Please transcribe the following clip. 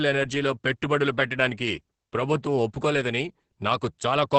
ఎనర్జీలో పెట్టుబడులు పెట్టడానికి ప్రభుత్వం ఒప్పుకోలేదని నాకు చాలా